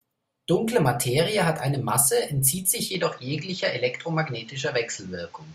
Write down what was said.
Dunkle Materie hat eine Masse, entzieht sich jedoch jeglicher elektromagnetischer Wechselwirkung.